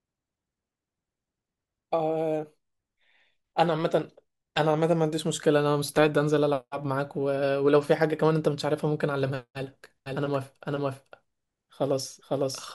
انا عامه انا عامه ما عنديش مشكله انا مستعد انزل العب معاك و... ولو في حاجه كمان انت مش عارفها ممكن اعلمها لك انا موافق خلاص